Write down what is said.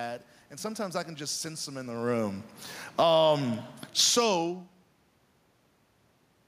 had, and sometimes I can just sense them in the room. Um, so,